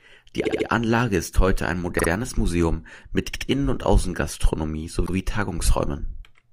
Die Anlage ist heute ein modernes Museum mit Innen- und Außengastronomie sowie Tagungsräumen.